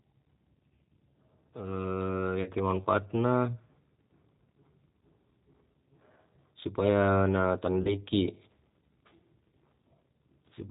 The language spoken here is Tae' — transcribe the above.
yake manfaat na supaya na tandae ki